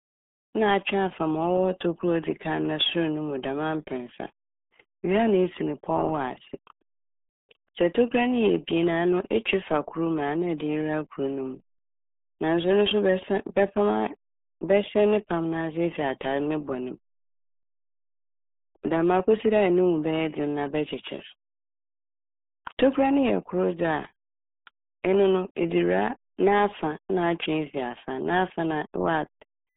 na atwe afa ma ɔwɔ tokura odzi kan no sor no mu dɛmara mprɛsa, ewie a na esi ne pɔw wɔ ase. Sɛ tokura ne yɛ ebien a ano etwe fa kor mu a na ede ewura kor no mu naaso ɔno so bɛsa- bɛpam aa- bɛhyɛ ne pam n'ase efi ne bɔn m' dɛmaa kosi dɛ no mu bɛyɛ dzen na ɛbɛkyekyer. Tokura no yɛ kor dze a ɛno no ɛdze wura n'afa na atwe efi afa, n'afa na aa-wa